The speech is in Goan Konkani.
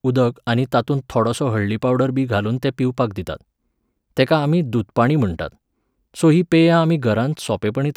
उदक आनी तातूंत थोडोसो हळदी पावडर बी घालून तें पिवपाक दिता. तेका आमी दूदपाणी म्हणटात. सो ही पेयां आमी घरांत सोंपेपणी